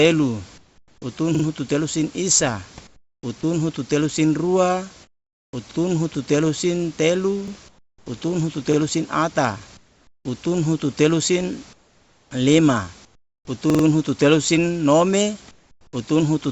telu. utun hutu telu sin isa utun htu teku sin rua utun hutu telu sin telu utun hutu telu sin ata utun hutu telu sin lima utun hutu telu sin nome utun hutu